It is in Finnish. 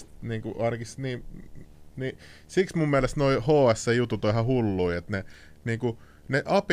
niinku, ainakin niin, niin, siksi mun mielestä noi HS-jutut on ihan hulluja, että ne niinku, ne